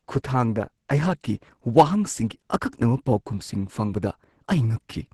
ꯈꯨꯠꯊꯥꯡꯗ ꯑꯩꯍꯥꯛꯀꯤ ꯋꯥꯍꯪꯁꯤꯡꯒꯤ ꯑꯀꯛꯅꯕ ꯄꯥꯎꯈꯨꯝꯁꯤꯡ ꯐꯪꯕꯗ ꯑꯩ ꯉꯛꯈꯤ꯫